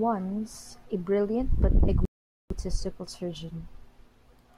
once a brilliant but egotistical surgeon.